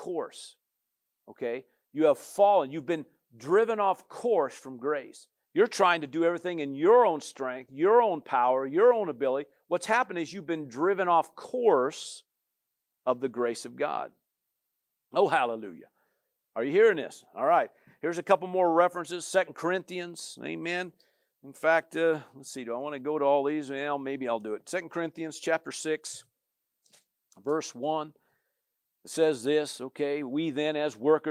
course. Okay? You have fallen, you've been driven off course from grace. You're trying to do everything in your own strength, your own power, your own ability. What's happened is you've been driven off course of the grace of God. Oh, hallelujah. Are you hearing this? All right. Here's a couple more references Second Corinthians. Amen. In fact, uh, let's see. Do I want to go to all these? Well, maybe I'll do it. Second Corinthians chapter 6, verse 1. It says this, okay, we then as workers